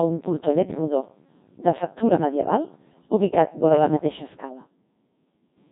un portalet rodó, de factura medieval, ubicat vora la mateixa escala.